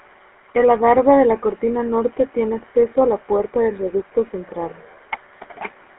El adarve de la cortina norte tiene acceso a la puerta del reducto central.